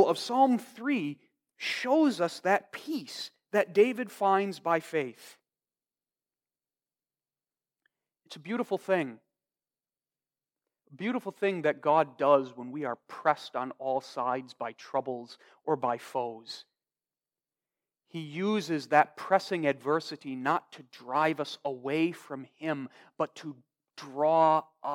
of Psalm 3, shows us that peace that David finds by faith. It's a beautiful thing. A beautiful thing that God does when we are pressed on all sides by troubles or by foes. He uses that pressing adversity not to drive us away from Him, but to draw